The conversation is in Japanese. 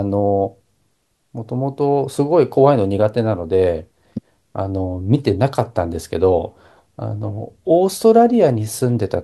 あの、もともとすごい怖いの苦手なので、あの、見てなかったんですけど、あの、オーストラリアに住んでた